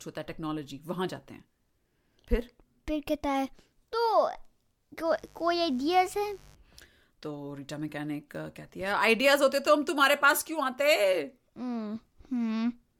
होता है टेक्नोलॉजी वहाँ जाते हैं फिर फिर कहता है तो को, कोई आइडियाज है तो रिटा मैकेनिक कहती है आइडियाज होते तो हम तुम्हारे पास क्यों आते हम्म, हम्म।